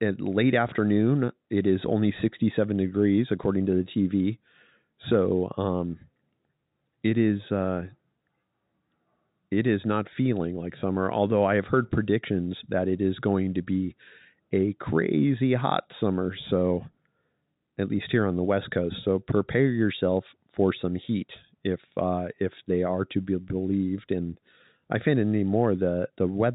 at late afternoon, it is only sixty-seven degrees according to the TV. So um, it is uh, it is not feeling like summer. Although I have heard predictions that it is going to be a crazy hot summer. So at least here on the West Coast. So prepare yourself for some heat if uh, if they are to be believed. And I find it anymore the the weather